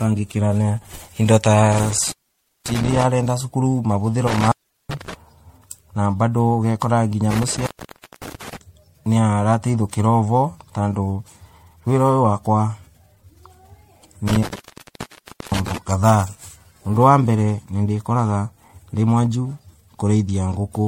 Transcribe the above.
kumutangikira ta arenda sukuru, mavothar nab ado ugekora nginya niarateithokara vo tondo wira oyo wakwa ni kadhi ondo wa mbere nindikuraga ndimwanju kurathia ngoko,